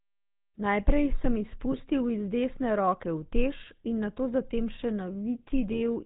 Najprej sem izpustil iz desne roke utež in takoj zatem še naviti del